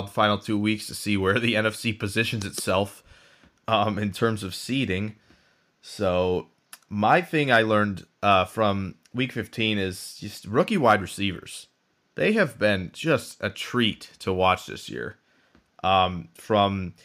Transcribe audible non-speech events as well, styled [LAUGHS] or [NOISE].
final two weeks to see where the [LAUGHS] NFC positions itself um, in terms of seeding. So my thing I learned uh, from week 15 is just rookie wide receivers. They have been just a treat to watch this year. Um, from